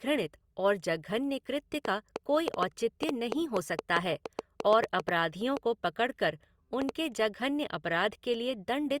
घृणित और जघन्य कृत्य का कोई औचित्य नहीं हो सकता है और अपराधियों को पकड़कर उनके जघन्य अपराध के लिए दंडित